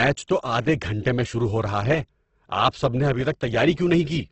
Match تو آدھے گھنٹے میں شروع ہو رہا ہے۔ آپ سب نے ابھی تک تیاری کیوں نہیں کی؟